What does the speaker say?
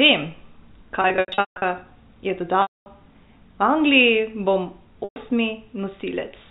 tem, kaj ga čaka, je dodal: "V Angliji bom osmi nosilec.